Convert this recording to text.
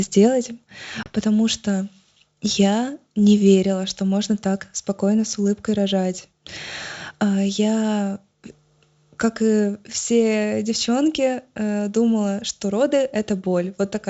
сделать, потому что я не верила, что можно так спокойно с улыбкой рожать. А, я как и все девчонки, э, думала, что роды — это боль. Вот такая